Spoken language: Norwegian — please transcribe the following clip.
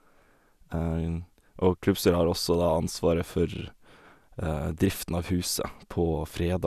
Og Klubbstyret har også da ansvaret for driften av huset på fredager.